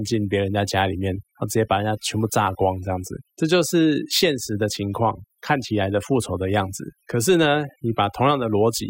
进别人家家里面，然后直接把人家全部炸光，这样子，这就是现实的情况，看起来的复仇的样子。可是呢，你把同样的逻辑、